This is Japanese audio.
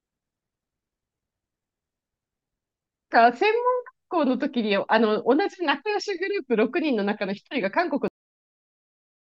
なんか、専門学校の時に、あの、同じ仲良しグループ6人の中の一人が韓国